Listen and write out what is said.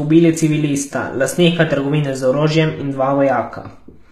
ubili civilista, lastnika trgovine z orožjem, in dva vojaka.